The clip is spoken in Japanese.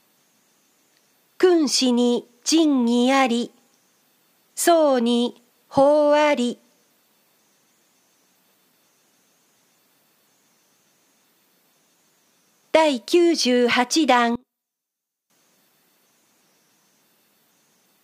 君子に仁義あり僧に法あり第98弾